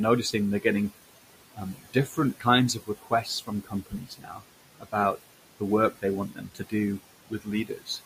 noticing they're getting um, different kinds of requests from companies now about the work they want them to do with leaders.